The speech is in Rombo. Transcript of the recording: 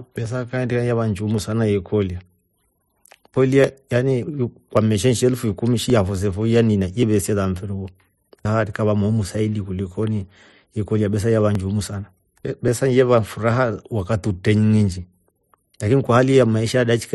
Besa kaindi yava nnjuumu sana ikolya. ko- lya yan ukame shenshi elfu ikumi shi yafo se fo iyevesera mfiri wo, na haati ikava moomu saidi kulikoni ikolya besa yava njuumu sana, besa yeva furaha wakati utre nyiinji lakin kwa hali ya maisha dachika